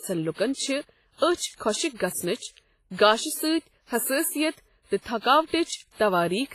کیٚنٛژن لُکن چھےٚ أچھ خۄشٕکۍ گَژھنٕچ ، گاشہٕ سۭتۍ حسٲسِیت تہٕ تھکاوٹٕچ توٲریٖخ